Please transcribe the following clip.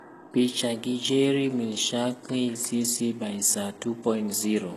Picha gi Jerry Michalski, CC BY-SA 2.0.